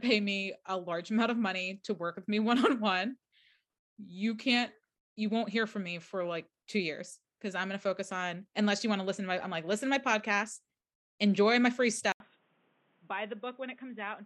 pay me a large amount of money to work with me one on one, you can't you won't hear from me for like two years because i'm going to focus on unless you want to listen to my i'm like listen to my podcast enjoy my free stuff buy the book when it comes out in